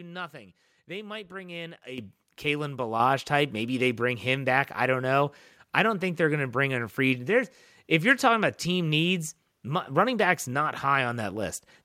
nothing. They might bring in a Kalen Ballage type. Maybe they bring him back. I don't know. I don't think they're going to bring in a free. There's, if you're talking about team needs, running back's not high on that list.